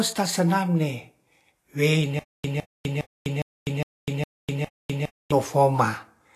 senam ne we ne dofoma